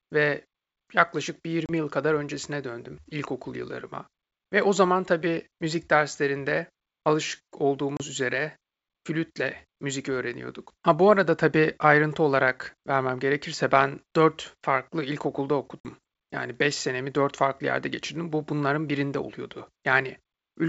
ve yaklaşık bir 20 yıl kadar öncesine döndüm ilkokul yıllarıma. Ve o zaman tabii müzik derslerinde alışık olduğumuz üzere flütle müzik öğreniyorduk. Ha bu arada tabii ayrıntı olarak vermem gerekirse ben 4 farklı ilkokulda okudum. Yani 5 senemi 4 farklı yerde geçirdim. Bu bunların birinde oluyordu. Yani